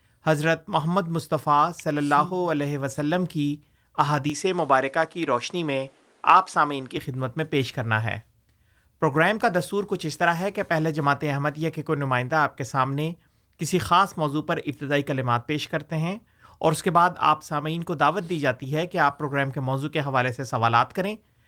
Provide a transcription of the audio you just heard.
حضرت محمد مصطفیٰ صلی اللہ علیہ وسلم کی احادیث مبارکہ کی روشنی میں آپ سامعین کی خدمت میں پیش کرنا ہے پروگرام کا دستور کچھ اس طرح ہے کہ پہلے جماعت احمدیہ کے کوئی نمائندہ آپ کے سامنے کسی خاص موضوع پر ابتدائی کلمات پیش کرتے ہیں اور اس کے بعد آپ سامعین کو دعوت دی جاتی ہے کہ آپ پروگرام کے موضوع کے حوالے سے سوالات کریں